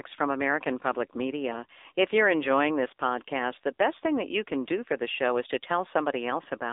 from American Public Media. If you're enjoying this podcast, the best thing that you can do for the show is to tell somebody else about